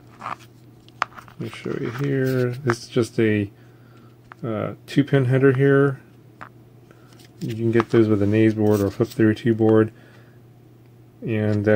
me show you here. This just a uh, two pin header here. You can get those with a Naze board or a flip 32 board. And that